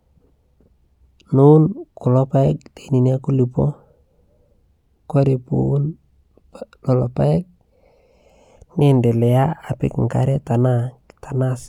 nuun kulo paeg tenenia kulipoo kore piwun leloo paeg niendelea apik nkare tanaa